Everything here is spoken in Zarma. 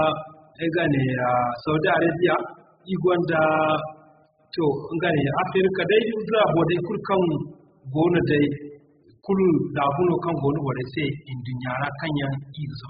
nga neeya Saudi Arabia, ir gonda to nga ne Africa day laabo day kulu kaŋ goono day kulu laabu no kaŋ goono borey se nduɲɲa ra kaŋ yaŋ i ga soobay